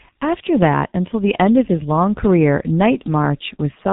After that, until the end of his long career, Nightmarch was seldom